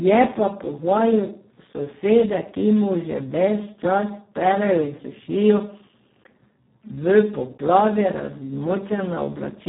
Je pa pohvalil sosede, ki mu že ves čas perejo in sušijo v poplavi razmočena oblačila,